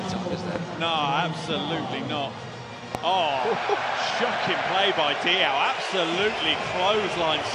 overtime, is there? No, absolutely not. Oh, shocking play by Diao. Absolutely clothesline